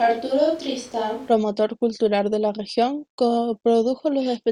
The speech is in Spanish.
Arturo Tristán, promotor cultural de la región, coprodujo los